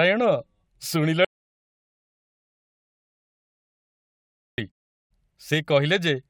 ନାରାୟଣ, ଶୁଣିଲଣି ବୋଲି? ସେ କହିଲେ ଯେ